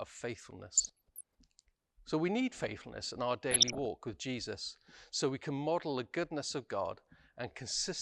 of faithfulness. So we need faithfulness in our daily walk with Jesus so we can model the goodness of God and consistently